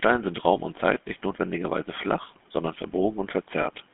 sind Raum und Zeit nicht notwendigerweise flach, sondern verbogen und verzerrt.